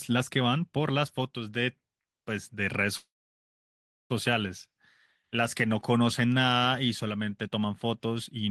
las que van por las fotos de, pues, de redes sociales, las que no conocen nada y solamente toman fotos y